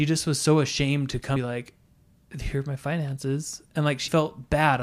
just was so ashamed to come be like, here are my finances. And like she felt bad. I